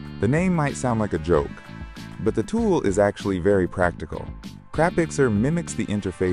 The name might sound like a joke, but the tool is actually very practical. Crapixer mimics the interface